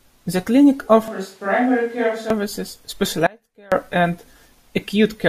The clinic offers primary care services, specialized care, and acute